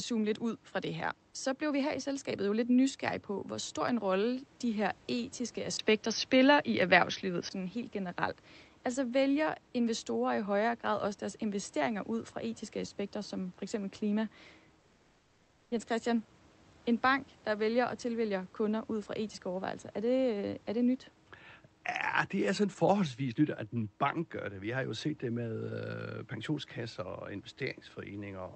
zoome lidt ud fra det her, så blev vi her i selskabet jo lidt nysgerrige på, hvor stor en rolle de her etiske aspekter spiller i erhvervslivet sådan helt generelt. Altså vælger investorer i højere grad også deres investeringer ud fra etiske aspekter, som for eksempel klima. Jens Christian, en bank, der vælger og tilvælger kunder ud fra etiske overvejelser, er det, øh, er det nyt? Ja, det er sådan forholdsvis nyt, at en bank gør det. Vi har jo set det med øh, pensionskasser og investeringsforeninger